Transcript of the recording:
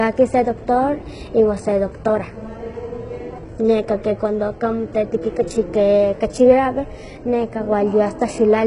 kahki se doctor iwa se doctora. Neka cuando aka kachi moteteki ke kachi grave, walyawi asta xulalpa,